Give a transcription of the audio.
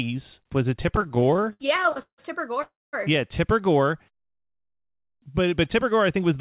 80s, was it Tipper Gore? Yeah, it was Tipper Gore. Yeah, Tipper Gore. But but Tipper Gore I think was